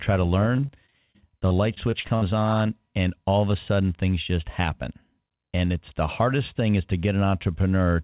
try to learn, the light switch comes on and all of a sudden things just happen. And it's the hardest thing is to get an entrepreneur